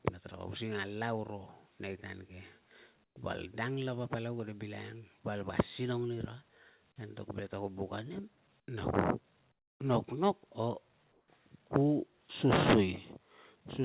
na tara using na lau ro nei tan ke, val dang lava palau kate bilangang. Val vo asinong nira i antok ta kuo buk a nem, ku nok nok o ku susui.